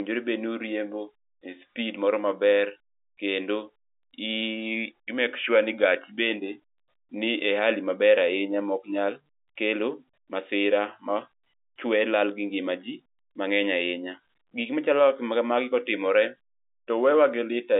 owinjore be noriembo e speed moro maber. Kendo i make sure ni gachi bende ni e [hali maber ahinya mok nyal kelo masira ma chuwe lal gi ngima ji mang'eny ahinya. Gik machalo kaka magi kotimore to wewa gi lit